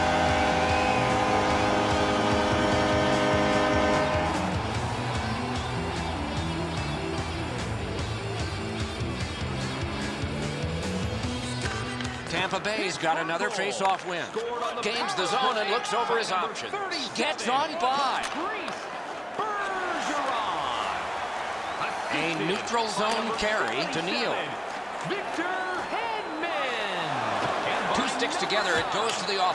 Tampa Bay's got another face-off win. Gains the zone and looks over his options. Gets on by. A neutral zone carry to Neal. Victor Hedman. Two sticks together, it goes to the